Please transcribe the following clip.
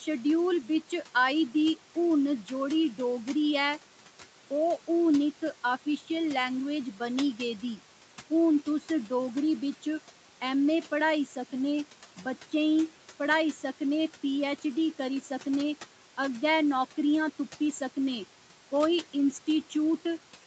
Schedule बिच्च आई दी हून जोह्ड़ी डोगरी ऐ ओह् हून इक आफिशियल लैंग्जवेज बनी गेदी हून तुस डोगरी बिच् ऐम्म.ए. पढ़ाई सकने बच्चें ई पढ़ाई सकने पी.ऐच्च.डी. करी सकने अग्गै नौकरियां तुप्पी सकने कोई इंसीटीच्यूट